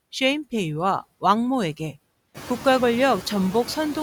쉐인페이와 왕모에게 국가권력 전복